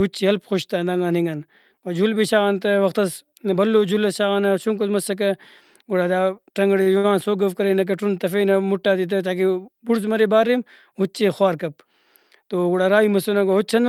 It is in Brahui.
اُچے ہلپ خُشت آن دانگان اینگان۔ و جُل بھی شاغانہ تہ وختس بھلو جُل ئس شاغانہ چُنکوس مسکہ گڑا دا ٹرنگڑ ئے جوان سوگو کرینہ ایکا ٹرند تفینہ مُٹاتے تہ تاکہ او بڑز مرے باریم اُچے خوار کپ۔ تو گڑا راہی مسنہ گڑا اُچ ہندن